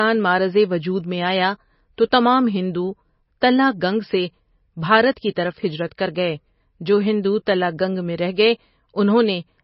معرض وجود میں آیا تو تمام ہندؤ تَلہ گَنگ سے بهارت کی طرف ہجرت کر گئے جو ہندؤ تَلہ گَنگ میں ره گئے انهوں نے